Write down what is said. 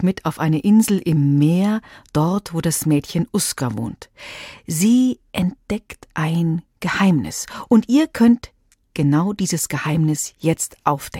mit auf eine Insel im Meer, dort, wo das Mädchen Uska wohnt. Sie entdeckt ein Geheimnis und ihr könnt genau dieses Geheimnis jetzt aufdecken.